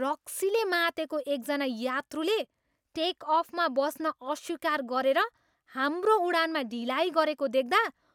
रक्सीले मातेको एक जना यात्रुले टेक अफमा बस्न अस्वीकार गरेर हाम्रो उडानमा ढिलाइ गरेको देख्दा